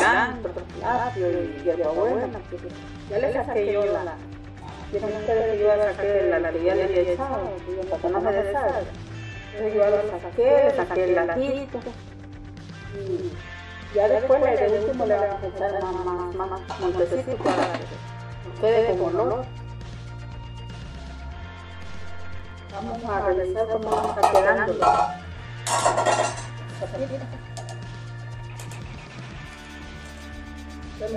cilantro, el apio y hierbabuena, porque ya le saqué yo la... Vieron ustedes que yo la saqué el que ya le había echado, para que no se deshaga. Entonces yo ya lo saqué, le saqué el ajito y ya después de último le vamos a echar más, más, más montecito para que quede con olor. vamos a revisar cómo nos está quedando la sopita